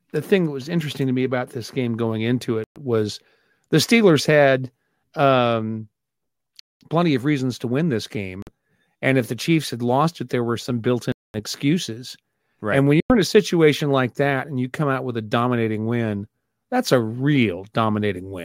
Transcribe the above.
the thing that was interesting to me about this game going into it was the Steelers had um, plenty of reasons to win this game, and if the Chiefs had lost it, there were some built-in excuses. Right. And when you're in a situation like that and you come out with a dominating win, that's a real dominating win.